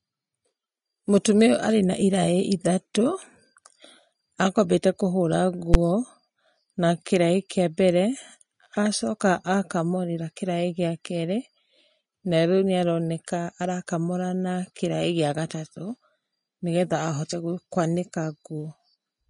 Mũtumia ũyũ arĩ na iraĩ ithatũ akwambĩte kũhũra nguo na kĩrĩa kĩa mbere, acoka akamũrĩra kĩraĩ gĩa kerĩ, na rĩu nĩ aroneka arakamũrĩra kĩraĩ gĩa gatatũ nĩgetha ahote kwanĩka nguo.